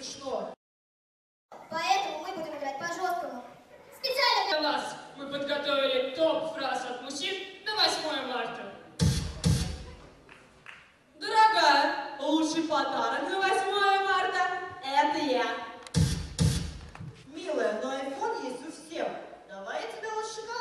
смешно, поэтому мы будем играть по-жесткому. Специально для нас мы подготовили топ-фраз от мужчин на 8 марта. Дорогая, лучший подарок на 8 марта – это я. Милая, но айфон есть у всех. Давай я тебе лучше